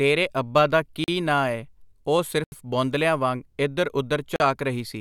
ਤੇਰੇ ਅੱਬਾ ਦਾ ਕੀ ਨਾਂ ਐ? ਉਹ ਸਿਰਫ਼ ਬੌਂਦਲਿਆਂ ਵਾਂਗ ਇਧਰ ਉਧਰ ਝਾਕ ਰਹੀ ਸੀ.